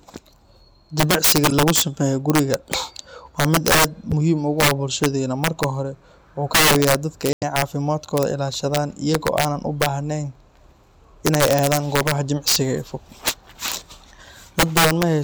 Jimicsiga lagu sameeyo guriga waa mid aad muhiim ugu ah bulshadeenna. Marka hore, wuxuu ka caawiyaa dadka in ay caafimaadkooda ilaashadaan iyaga oo aan u baahneyn in ay aadaan goobaha jimicsiga ee fog. Dad badan ma